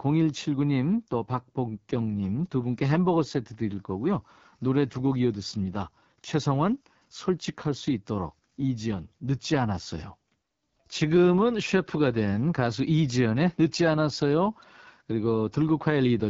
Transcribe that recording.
0179님 또 박복경님 두 분께 햄버거 세트 드릴 거고요. 노래 두 곡 이어 듣습니다. 최성원 솔직할 수 있도록 이지연 늦지 않았어요. 지금은 셰프가 된 가수 이지연의 늦지 않았어요. 그리고 들국화의 리더